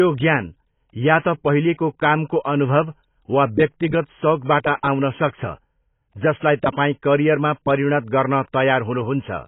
ज्ञान या त पहिलेको कामको अनुभव वा व्यक्तिगत सौकबाट आउन सक्छ जसलाई तपाईँ करियरमा परिणत गर्न तयार हुनुहुन्छ।